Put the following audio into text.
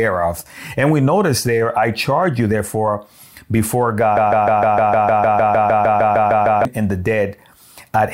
of and we notice there i charge you therefore before God and the dead at